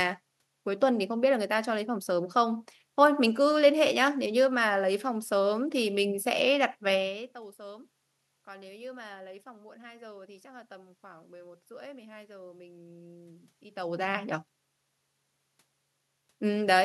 là Cuối tuần thì không biết là người ta cho lấy phòng sớm không Thôi mình cứ liên hệ nhá Nếu như mà lấy phòng sớm Thì mình sẽ đặt vé tàu sớm Còn nếu như mà lấy phòng muộn 2 giờ Thì chắc là tầm khoảng 11 rưỡi 12 giờ mình đi tàu ra nhở Ừ đấy